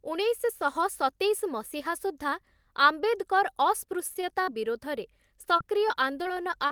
ଉଣେଇଶଶହ ସତେଇଶ ମସିହା ସୁଦ୍ଧା ଆମ୍ବେଦକର ଅସ୍ପୃଶ୍ୟତା ବିରୋଧରେ ସକ୍ରିୟ ଆନ୍ଦୋଳନ